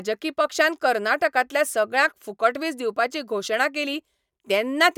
राजकी पक्षान कर्नाटकांतल्या सगळ्यांक फुकट वीज दिवपाची घोशणा केली तेन्ना